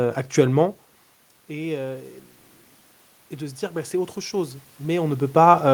euh, actuellement et et de se dire bah, c'est autre chose. Mais on ne peut pas